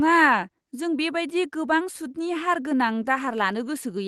नङा! जों बेबायदि गोबां सुदनि हार गोनां दाहार लानो गोसो